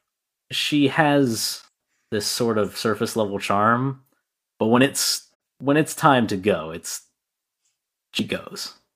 She has this sort of surface level charm, but when it's when it's time to go, it's she goes,